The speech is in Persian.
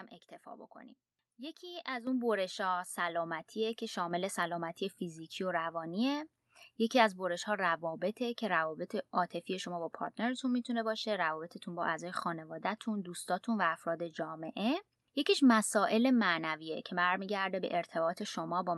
اکتفا بکنیم یکی از اون ها سلامتیه که شامل سلامتی فیزیکی و روانیه یکی از برش ها روابطه که روابط عاطفی شما با پارتنرتون میتونه باشه روابطتون با اعضای خانوادهتون دوستاتون و افراد جامعه یکیش مسائل معنویه که برمیگرده به ارتباط شما با